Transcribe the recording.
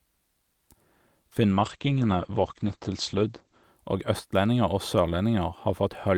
Finnmarkingene våknet til sludd, og østlendinger og sørlendinger har fått